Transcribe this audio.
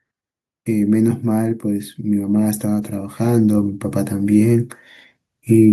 Eh, menos mal, pues mi mamá estaba trabajando, mi papá también, y